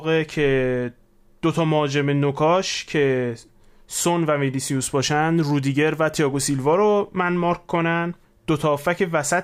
واقع که دوتا مهاجم نکاش که سون و میلیسیوس باشن رودیگر و تیاگو سیلوا رو من مارک کنن دو تا فک